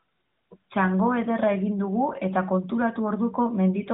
Txango ederra egin dugu eta konturatu orduko mendi